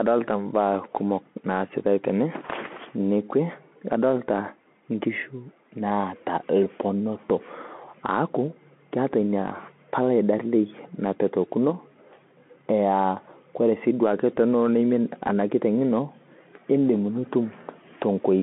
Kadolita imbaak kumok naasitae tene nekwe, aaku kadolita inkishu naata irponoto aaku keeta ina palai barrlai napetokino, aa ore sii duo ake tenelo neimin ena kiteng ino, iindim nitum tenkoitoi